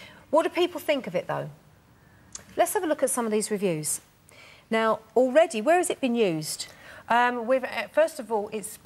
What do people think of it, though? Let's have a look at some of these reviews. Now, already, where has it been used? Um, uh, first of all,